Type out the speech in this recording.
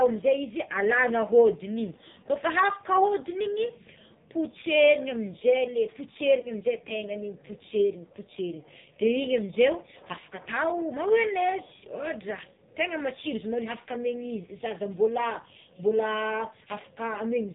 amizay izy alagna hôdigny igny, kôfa hafaka hôdigny igny potseriny amizay potseriny amizay tegnany igny potseriny potseriny de igny amizay o afaka atao mayonnaise odra tegna matsiro izy moa, afaky amegny zaza mbola mbola afaka amegny